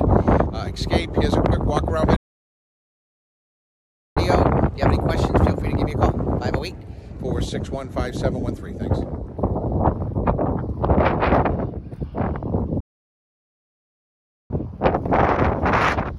uh, Escape. Here's a quick walk around video. If you have any questions, feel free to give me a call. 508 461 5713. Thanks.